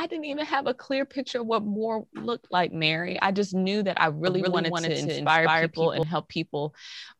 didn't even have a clear picture of what more looked like, Mary. I just knew that I really wanted to inspire people and help people